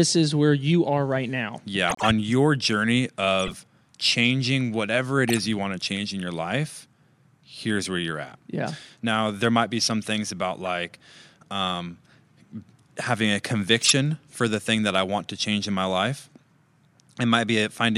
this is where you are right now. Yeah, on your journey of changing whatever it is you want to change in your life, here's where you're at. Yeah. Now, there might be some things about like um, having a conviction for the thing that I want to change in my life. It might be finding